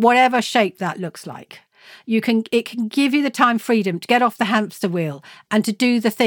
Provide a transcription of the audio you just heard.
whatever shape that looks like you can it can give you the time freedom to get off the hamster wheel and to do the